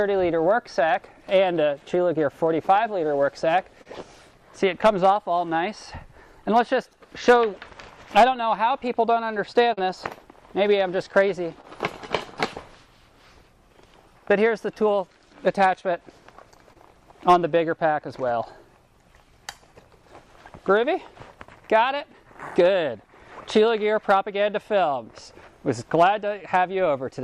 liter WorkSack and a CiloGear 45 liter WorkSack. See, it comes off all nice. And let's just show, I don't know how people don't understand this. Maybe I'm just crazy. But here's the tool attachment on the bigger pack as well. Groovy? Got it? Good. CiloGear Propaganda Films. Was glad to have you over